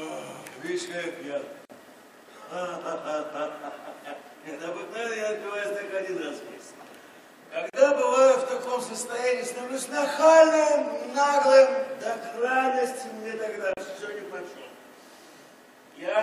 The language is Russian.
Видишь, как я. Нет, обыкновенно я отбиваюсь только один раз в Когда бываю в таком состоянии, становлюсь нахальным, наглым, до крайности мне тогда все не почем. Я